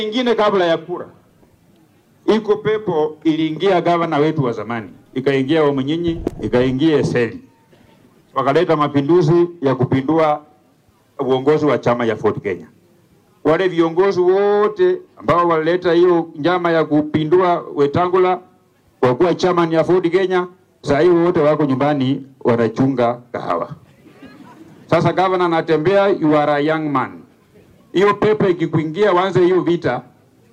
ingine kabla ya kura, iko pepo iliingia gavana wetu wa zamani, ikaingia wamwenyinyi ikaingia Eseli, wakaleta mapinduzi ya kupindua uongozi wa chama ya Ford Kenya. Wale viongozi wote ambao walileta hiyo njama ya kupindua Wetangula kwa kuwa chairman ya Ford Kenya saa hii wote wako nyumbani wanachunga kahawa. Sasa gavana anatembea, you are a young man. Hiyo pepe ikikuingia, wanze hiyo vita,